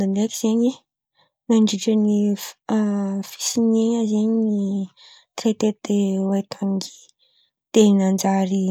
ndraiky zen̈y nandritry ny fa sine zan̈y trete de nôtangy. De nanjary